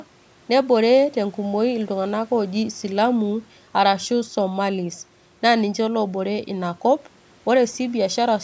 nebore te nkumoi iltung`anak ooji isilamu arashu Somalis. Na ninvhe oobore ina kop. Ore sii biashara